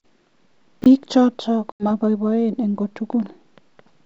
Pik chotok komabaibaen eng kotugul.